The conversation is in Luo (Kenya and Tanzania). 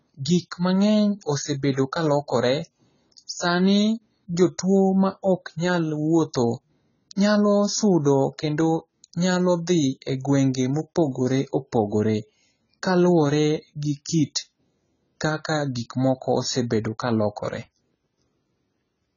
gik mang'eny osebedo kalokore. Sani jotuo ma oknyal wuoth, nyalo sudo kendo nyalo dhi e gwenge mopogore opogore, kaluore gi kit kaka gikmoko osebedo kalokore.